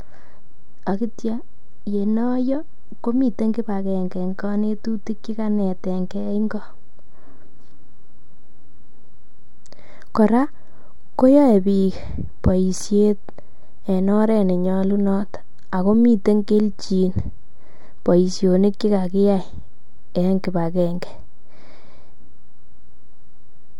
ak kityo ye noiyo komiten kipagenge en konetutik che kanetenge ingo. Kora koyae biik boisiet en oret nenyolunot ago miten kelchin boisionikche kagiyai en kipagenge.